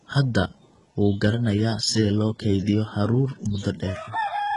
Hadda wuu garanayaa sida loo kaydiyo hadhuudh muddo dheer.